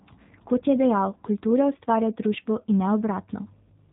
Kot je dejal, kultura ustvarja družbo in ne obratno.